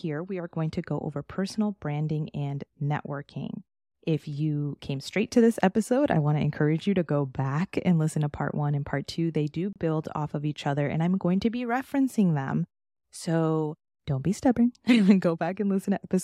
here, we are going to go over personal branding and networking. If you came straight to this episode, I want to encourage you to go back and listen to part one and part two. They do build off of each other, and I'm going to be referencing them. So don't be stubborn and go back and listen to episode